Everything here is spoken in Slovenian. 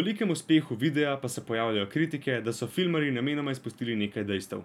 velikem uspehu videa pa se pojavljajo kritike, da so filmarji namenoma izpustili nekaj dejstev.